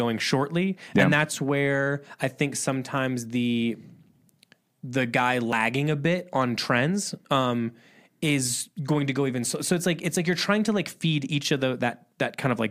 going shortly. Yeah. And that's where I think sometimes the the guy lagging a bit on trends um, is going to go even so. So it's like it's like you're trying to like feed each of the that that kind of like